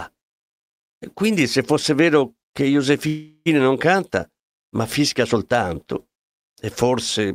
Quindi se fosse vero che Josefine non canta, ma fischia soltanto, e forse,